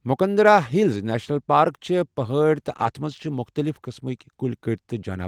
Mukundra Hills National Park چھےٚ پہاڑی تہٕ اتھ منٛز چھِ مُختلِف قٕسمٕک کُلۍ کٔٹۍ تہٕ جاناوار۔